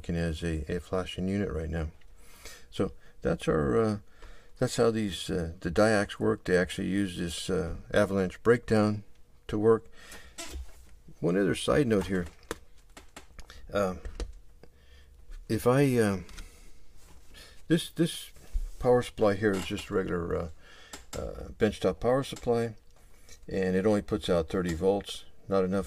working as a, a flashing unit right now so that's our uh, that's how these uh, the diacs work they actually use this uh, avalanche breakdown to work one other side note here um, if I um, this this power supply here is just regular uh, uh, benchtop power supply and it only puts out 30 volts not enough